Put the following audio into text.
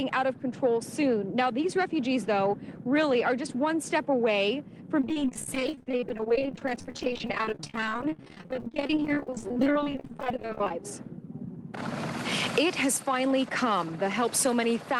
out of control soon. Now, these refugees, though, really are just one step away from being safe. They've been awaiting transportation out of town, but getting here was literally the fight of their lives. It has finally come, the help so many